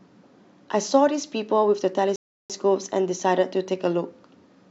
I saw these people with the telescopes and decided to take a look